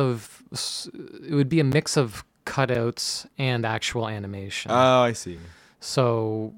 of, it would be a mix of cutouts and actual animation. Oh, I see. So